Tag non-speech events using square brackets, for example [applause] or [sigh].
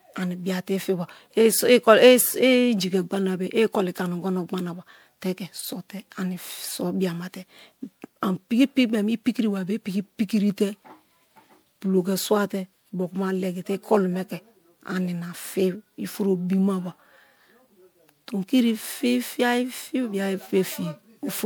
ani bia te ifiba i inji ke gbana-a be-e i ikoli ke gbanaba te ke sote so biama te [hesitation] piki i bem ipikiriwa bere piki pikiri te pulo ke swate ani na fi ifuro bimabo. Tomi kiri fibia [hesitation] fiye ofori.